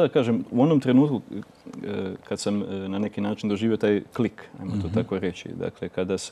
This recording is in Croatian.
da kažem u onom trenutku e, kad sam na neki način doživio taj klik ajmo to mhm. tako reći dakle kada